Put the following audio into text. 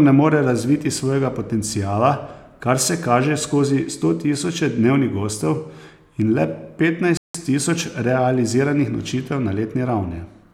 ne more razviti svojega potenciala, kar se kaže skozi stotisoče dnevnih gostov in le petnajst tisoč realiziranih nočitev na letni ravni.